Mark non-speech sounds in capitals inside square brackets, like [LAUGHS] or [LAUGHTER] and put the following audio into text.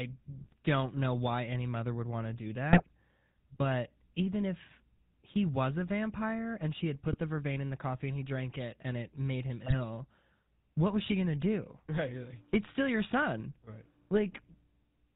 don't know why any mother would want to do that. But even if he was a vampire and she had put the vervain in the coffee and he drank it and it made him ill, what was she going to do? [LAUGHS] Right. Like, it's still your son. Right. Like,